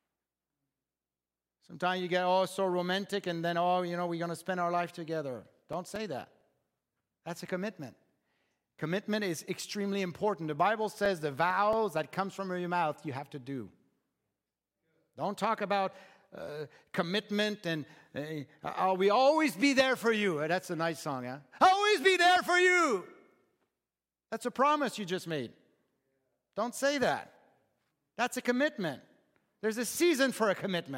Sometimes you get, oh, so romantic, and then, oh, you know, we're going to spend our life together. Don't say that. That's a commitment. Commitment is extremely important. The Bible says the vows that comes from your mouth you have to do. Don't talk about uh, commitment and uh, I'll we always be there for you. Uh, that's a nice song, huh? I'll always be there for you. That's a promise you just made. Don't say that. That's a commitment. There's a season for a commitment.